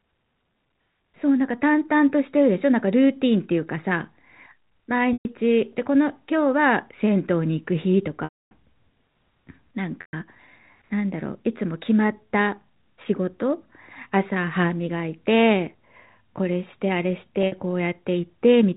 そう、なんか淡々としてるでしょなんかルーティーンっていうかさ、毎日、で、この、今日は銭湯に行く日とか、なんか、なんだろう、いつも決まった仕事朝歯磨いて、これして、あれして、こうやって行って、み